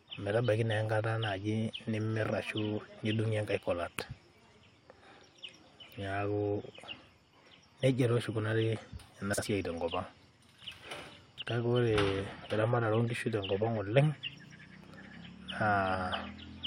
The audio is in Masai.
ometabaiki naa enkata naaji nimirr ashu nidung'ie enkae kolat niaku nejia taa oshi ikunari ena siai tenkop ang kake ore eramatare onkishu tenkop ang oleng naa